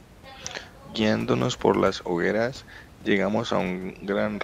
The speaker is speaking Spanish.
guiándonos por las hogueras, llegamos a un gran